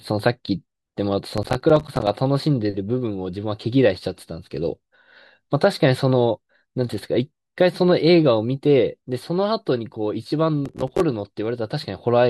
そのさっき言ってもらったその桜子さんが楽しんでる部分を自分は毛嫌いしちゃってたんですけど、まあ、確かにその、なんていうんですか、一回その映画を見て、で、その後にこう、一番残るのって言われたら確かにホラー